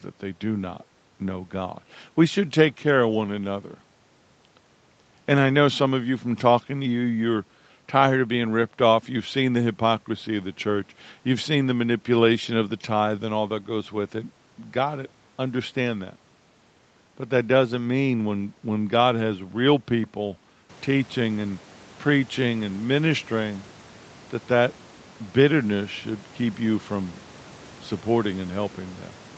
that they do not know God. We should take care of one another. And I know some of you from talking to you, you're tired of being ripped off. You've seen the hypocrisy of the church. You've seen the manipulation of the tithe and all that goes with it. Got it. Understand that. But that doesn't mean when, when God has real people teaching and preaching and ministering that that bitterness should keep you from supporting and helping them.